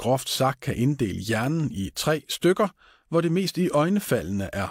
groft sagt kan inddele hjernen i tre stykker, hvor det mest i øjnefaldene er